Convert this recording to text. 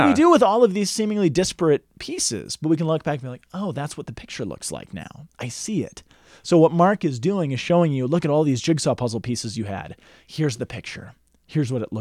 do we do with all of these seemingly disparate pieces? But we can look back and be like, oh, that's what the picture looks like now. I see it. So what Mark is doing is showing you, look at all these jigsaw puzzle pieces you had. Here's the picture. Here's what it